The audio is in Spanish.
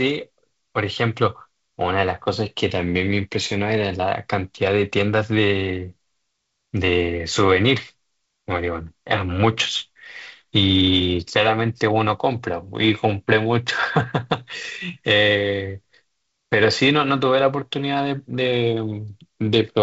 sí, por ejemplo, una de las cosas que también me impresionó era la cantidad de tiendas de, de souvenir. Como digo, eran muchos. Y claramente uno compra, y compré mucho. Eh, pero sí, no, no tuve la oportunidad de, de, de